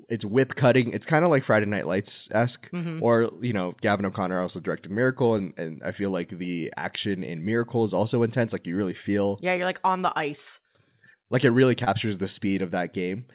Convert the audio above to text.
it's whip cutting it's kind of like friday night lights esque mm-hmm. or you know gavin o'connor also directed miracle and, and i feel like the action in miracle is also intense like you really feel yeah you're like on the ice like it really captures the speed of that game